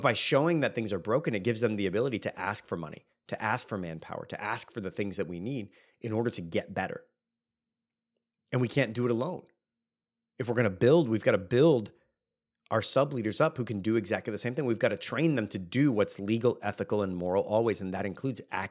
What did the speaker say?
by showing that things are broken, it gives them the ability to ask for money, to ask for manpower, to ask for the things that we need in order to get better. And we can't do it alone. If we're going to build, we've got to build our sub leaders up who can do exactly the same thing. We've got to train them to do what's legal, ethical, and moral always. And that includes